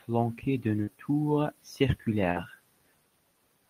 flanqué d'une tour circulaire.